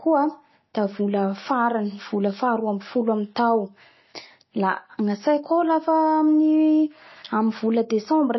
koa da vola farany vola faha roamby folo amy tao la gnatsaiko lafa amy vola desembra